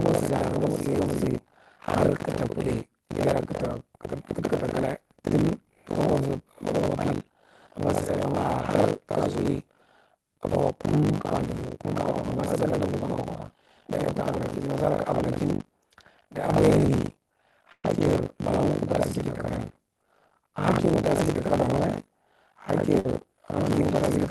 sinda har kagata kudde jara kaga t klay tin kabu ga somo uva parth uva sudda uva makir har ga si uwi uva kum kayatafur kum kamya kowa, ma ga sa yafhda uva kum kanye kowa ko gukurti abulachin masara kagu abulachin daye aboheneghi, hekkiry baban ta bikitakram, hakkiye ga kurtasiki ta kra baban hakkiye ga kur tasikiye to